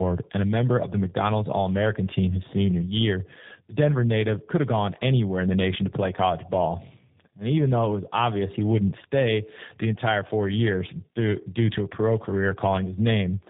Award and a member of the McDonald's All American team his senior year, the Denver native could have gone anywhere in the nation to play college ball. And even though it was obvious he wouldn't stay the entire four years due, due to a pro career calling his name,